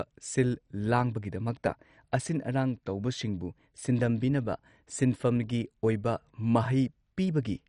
ꯁꯤꯜ ꯂꯥꯡꯕꯒꯤꯗꯃꯛꯇ ꯑꯁꯤꯟ ꯑꯔꯥꯡ ꯇꯧꯕꯁꯤꯡꯕꯨ ꯁꯤꯟꯗꯝꯕꯤꯅꯕ ꯁꯤꯟꯐꯝꯒꯤ ꯑꯣꯏꯕ ꯃꯍꯩ ꯄꯤꯕꯒꯤ